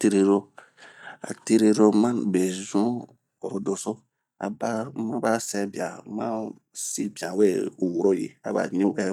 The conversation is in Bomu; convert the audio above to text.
tiriro, a tiriro ma bezun oro doso, aba ma ba sɛbia, ma ba sibian we woroyi aba ɲi wɛ